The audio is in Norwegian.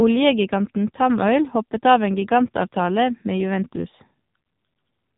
Oljegiganten Tamoil hoppet av en gigantavtale med Juventus.